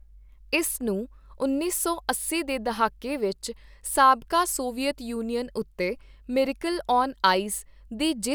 ਇਸ ਨੂੰ ਉੱਨੀ ਸੌ ਅੱਸੀ ਦੇ ਦਹਾਕੇ ਵਿੱਚ ਸਾਬਕਾ ਸੋਵੀਅਤ ਯੂਨੀਅਨ ਉੱਤੇ 'ਮਿਰਾਕਲ ਔਨ ਆਈਸ' ਦੀ